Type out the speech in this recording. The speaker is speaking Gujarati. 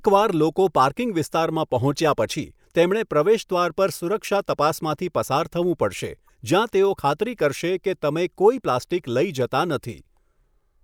વાર લોકો પાર્કિંગ વિસ્તારમાં પહોંચ્યા પછી, તેમણે પ્રવેશદ્વાર પર સુરક્ષા તપાસમાંથી પસાર થવું પડશે જ્યાં તેઓ ખાતરી કરશે કે તમે કોઈ પ્લાસ્ટિક લઈ જતા નથી.